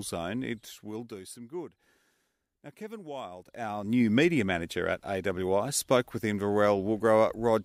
zone, it will do some good. Now, Kevin Wild, our new media manager at AWI, spoke with Inverell wool grower Rod